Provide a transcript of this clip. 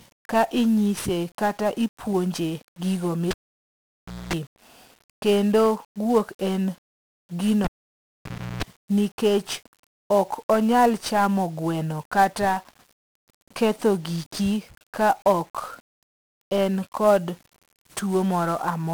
ka inyise, kata ipuonje gigo midwa otim. Kendo gwok en gino nikech ok onyal chamo gweno kata ketho giki ka ok en kod tuo moro amora